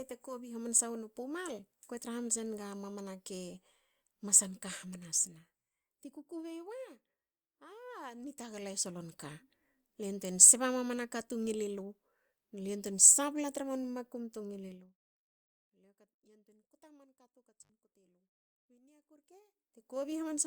te kobi hamansa wnu pumal. ko tra hamanse nga mamana ka e masal ka hamanas na. Ti kukubei wa. a nitagla e solon ka. Le yantuein sbe a mamana ka tu ngil ilu. le yantuei sabla tra mamana makum tu ngil ilu. lu yantwein kta manka tu katsin kti lu. I niaku rke te kobi hamansa